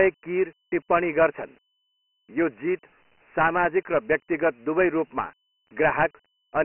कीर टिप्पणी गर्छन्, 'यो जीत सामाजिक र व्यक्तिगत दुवै रूपमा ग्राहक